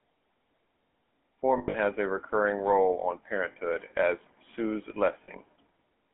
Foreman has a recurring role on "Parenthood" as Suze Lessing.